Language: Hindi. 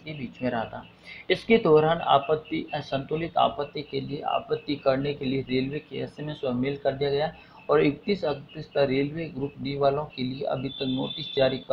के बीच में रहा था इसके दौरान आपत्ति संतुलित आपत्ति के लिए आपत्ति करने के लिए रेलवे के एस एस और मेल कर दिया गया और 31 अगस्त का रेलवे ग्रुप डी वालों के लिए अभी तक नोटिस जारी